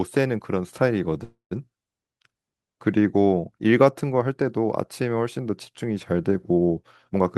새는 그런 스타일이거든. 그리고 일 같은 거 할 때도 아침에 훨씬 더 집중이 잘 되고 뭔가 그